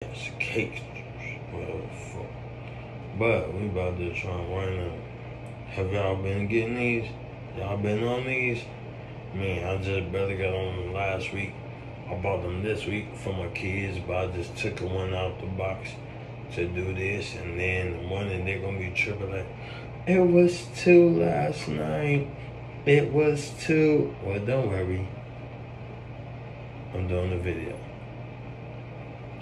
It's But we about to try right now. Have y'all been getting these? Y'all been on these? Man, I just barely got on them last week. I bought them this week for my kids, but I just took one out the box to do this, and then the one that they're gonna be tripping like, it was two last night. It was two. Well, don't worry. I'm doing the video.